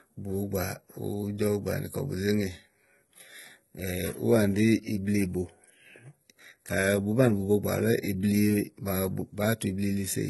bubogbà ùú jɔ gbàáa àni kɔbu zè ŋè ú waanì ɖí ibliìbo kayi bùú banìi bubogbà wulé ibli màawu bàá tu yili seyì